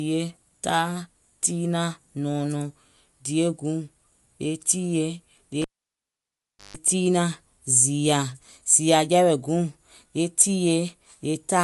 tiyeè, taai, tiinàŋ nɔ̀ɔ̀nɔ̀ŋ, dièguùŋ è tìyèe, èe tiinàŋ, zììyà, zììyà jɛ̀wɛ̀ guùŋ, èe tìyèe, èe